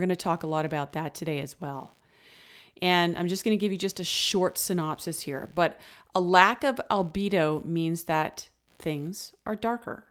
going to talk a lot about that today as well. And I'm just going to give you just a short synopsis here. But a lack of albedo means that things are darker.